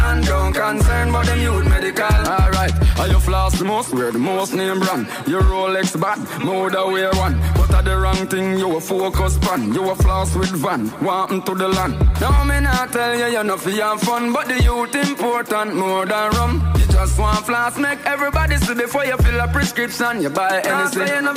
and don't concern about them youth medical. Alright, are you floss the most? wear the most name brand. Your Rolex bad, more than wear one. But are the wrong thing you a focus on. You a floss with van, wanting to the land. Now me not tell you you're not fun, but the youth important more than rum. You just want floss, make everybody see before you fill a prescription. You buy anything. Can't say enough